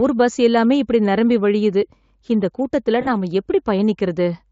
ஊர் பஸ் எல்லாமே இப்படி நெரம்பி வழியுது, இந்த கூட்டத்துல நாம எப்படி பயணிக்கிறது?